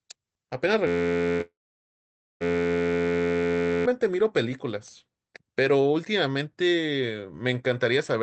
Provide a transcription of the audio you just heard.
apenas normalmente miro películas, pero últimamente me encantaría saber